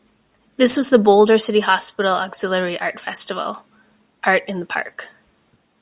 This was the Boulder City Hospital Auxiliary art festival, Art in the Park.